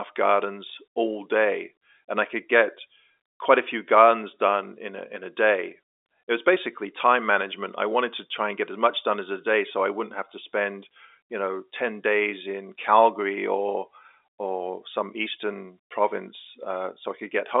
gardens all day and I could get quite a few gardens done in a, in a day. It was basically time management. I wanted to try and get as much done as a day, so I wouldn't have to spend you know ten days in Calgary or or some eastern province, uh, so I could get